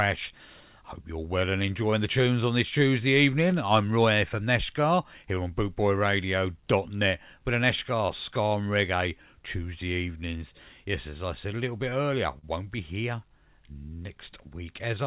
Crash. Hope you're well and enjoying the tunes on this Tuesday evening. I'm Roy from Nashska here on bootboyradio.net with an Nashska Ska and Reggae Tuesday evenings. Yes, as I said a little bit earlier, won't be here next week as